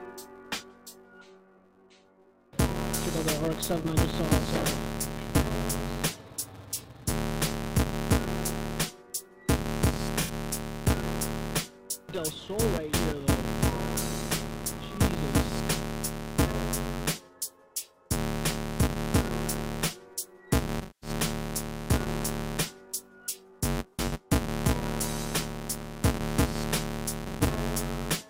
RX-7 I just saw, so Del Sol right here though. Jesus.